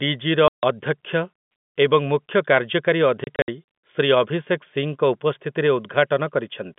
ଅଧ୍ୟକ୍ଷ ଏବଂ ମୁଖ୍ୟ କାର୍ଯ୍ୟକାରୀ ଅଧିକାରୀ ଶ୍ରୀ ଅଭିଷେକ୍ ସିଂଙ୍କ ଉପସ୍ଥିତିରେ ଉଦ୍‌ଘାଟନ କରିଛନ୍ତି ।